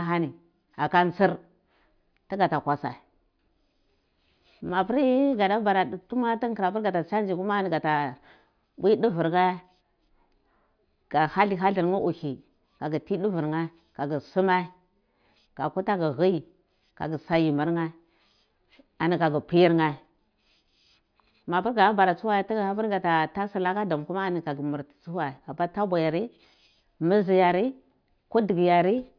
ahan aka ntsir tigafa kwatsar mapri tugu bara changi tsuwa bwi duvir ngeh ga ha'di haldi nyeh uhi agu tigu uhir nheh aga suma ka kuta geh hi ka gi sayiminheh ani kaga pirnheh mapir ga bara tsuwai tiguta tasilaka dam kuma agu mirti tsuwai aka tabua yare mizdae rarai